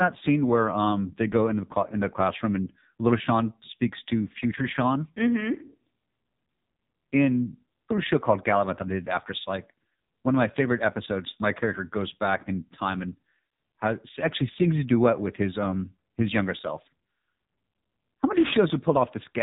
that scene where um they go into the cl- into the classroom and little Shawn speaks to future Shawn. Mm-hmm. In a little show called Galavant that I did after Psych, one of my favorite episodes, my character goes back in time and has, actually sings a duet with his um his younger self. How many shows have pulled off this